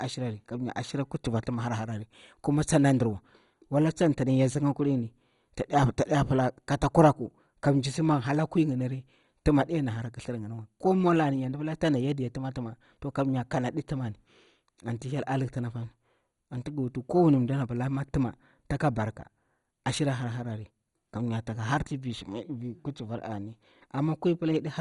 ashirari kuchiva tima harharari. kuma tsana ndirwa. waitanta yah asinkha kalin taɗiya pila kata kuraku kanji si man halah kuyi ngnir tima dinahara sunganiwa, ku nmwala andir yah tima timah toh kamiya kamɗi timani anti hyel alutini apani. ati guwuta kuwani ndah mah tima takah barkan ashira. har- harari kamiya ta harti vi kuchiviari ani, amah kwai palah yadi